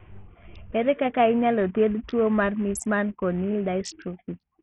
Ere kaka inyalo thiedh tuwo mar Meesmann corneal dystrophy?